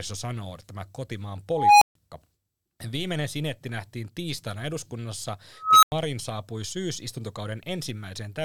sanoo, tämä kotimaan politiikka – Viimeinen sinetti nähtiin tiistaina eduskunnassa, Marin saapui syysistuntokauden ensimmäiseen